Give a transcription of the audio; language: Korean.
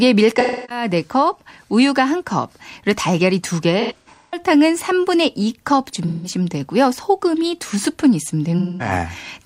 여기에 밀가루가 네컵 우유가 한컵 그리고 달걀이 두개 설탕은 3분의 2컵 준비하시면 되고요. 소금이 2스푼 있으면 됩니다. 네.